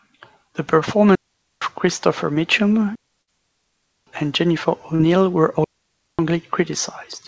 The performances of Christopher Mitchum, and Jennifer O'Neill were also strongly criticized.